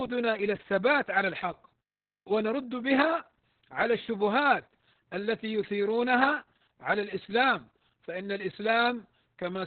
تقودنا الى الثبات على الحق ونرد بها على الشبهات التي يثيرونها على الاسلام فان الاسلام كما